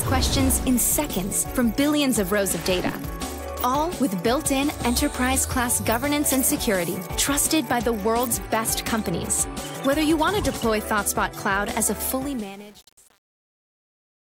questions in seconds from billions of rows of data all with built in enterprise class governance and security, trusted by the world's best companies. Whether you want to deploy ThoughtSpot Cloud as a fully managed SaaS solution or